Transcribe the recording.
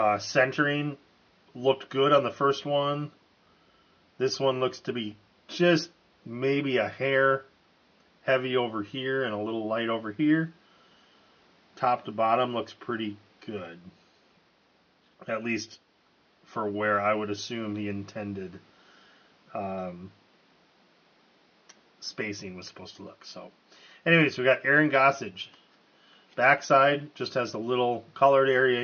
uh, centering looked good on the first one. This one looks to be just maybe a hair heavy over here and a little light over here. Top to bottom looks pretty good. At least for where I would assume the intended um, spacing was supposed to look. So anyways, we got Aaron Gossage. Backside just has a little colored area